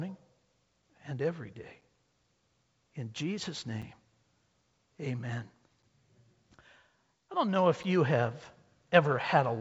and every day. In Jesus' name, amen. I don't know if you have ever had a